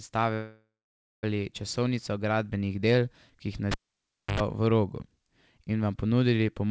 predstavili časovnico gradbenih del, ki jih v Rogu, in vam ponudili